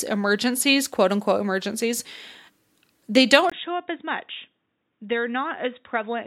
emergencies, quote unquote emergencies, they don't show up as much they're not as prevalent